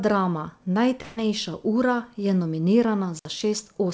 drama Najtemnejša ura je nominirana za šest